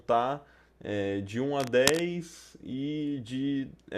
contar é, de um a 10 e de